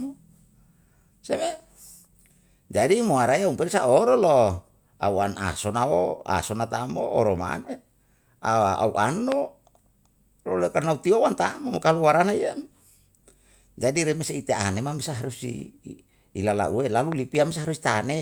se me? Jadi moaraiyom perisa oro lo au an asonao, asona tammo, oro mane. au an no, oleh karna utiyau an tammo, kalu warana hiya? Jadi remese ite anemame saharusi ilalauwe lalu lipiame harus tahanei